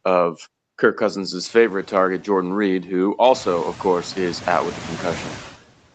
of Kirk Cousins' favorite target, Jordan Reed, who also, of course, is out with a concussion.